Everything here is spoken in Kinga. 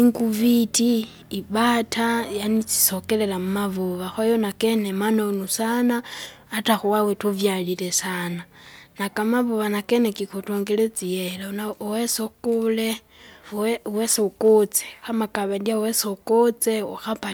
inguviti, ibata, sisokela mmavuva. Kwahiyo nakene manonu sana, hata kuwawe tuvyalile sana, nagamavuva nagene gikutongeresya ihera, una uweso ukule, uwe- uwese ukutse kama kavendie uwese ukutse, ukapata